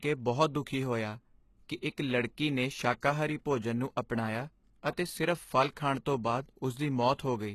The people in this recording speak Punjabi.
ਕੇ ਬਹੁਤ ਦੁਖੀ ਹੋਇਆ ਕਿ ਇੱਕ ਲੜਕੀ ਨੇ ਸ਼ਾਕਾਹਾਰੀ ਭੋਜਨ ਨੂੰ ਅਪਣਾਇਆ ਅਤੇ ਸਿਰਫ਼ ਫ਼ਲ ਖਾਣ ਤੋਂ ਬਾਅਦ ਉਸ ਦੀ ਮੌਤ ਹੋ ਗਈ।